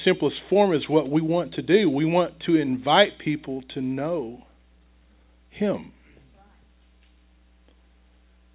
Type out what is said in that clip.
simplest form, is what we want to do. We want to invite people to know Him.